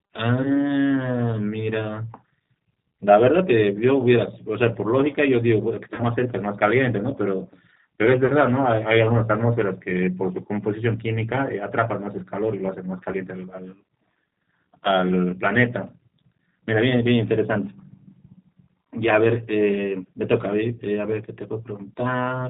Ah, mira. La verdad que yo hubiera, o sea, por lógica yo digo, bueno, que está más cerca, es más caliente, ¿no? Pero, pero es verdad, ¿no? Hay, hay algunas atmósferas que por su composición química eh, atrapan más el calor y lo hacen más caliente al, al- al planeta. Mira, bien, bien interesante. Ya, a ver, eh, me toca, a ver, eh, a ver qué te puedo preguntar.